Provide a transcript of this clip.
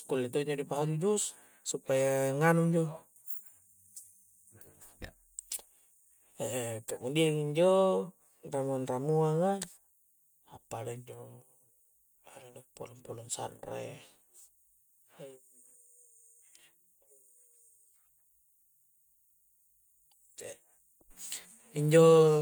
kulle' to' injo' di pa halli' jus, supaya nganu njo' e' kemudian injo' ramung-ramuang'a a' pada injo' anu' do pulle-pulle sa're e' injo'